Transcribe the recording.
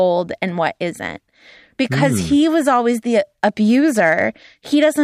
bold and what isn't. Because mm. he was always the abuser, he doesn't